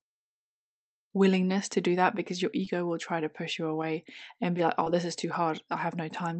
willingness to do that because your ego will try to push you away and be like, oh, this is too hard. I have no time